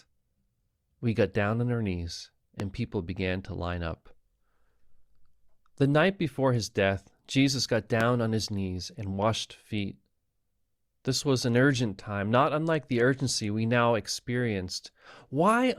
We got down on our knees, and people began to line up. The night before his death, Jesus got down on his knees and washed feet. This was an urgent time, not unlike the urgency we now experienced. Why